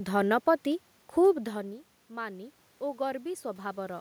ଧନପତି ଖୁବ୍ ଧନୀ, ମାନି, ଓ ଗର୍ବୀ ସ୍ଵଭାବର ।